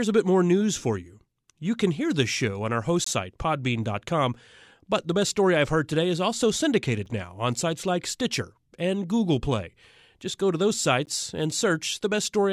here's a bit more news for you. You can hear this show on our host site, podbean.com, but the best story I've heard today is also syndicated now on sites like Stitcher and Google Play. Just go to those sites and search the best story